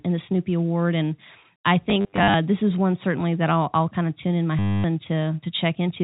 and the Snoopy Award and I think uh, this is one certainly that I'll, I'll kind of tune in my husband to to check into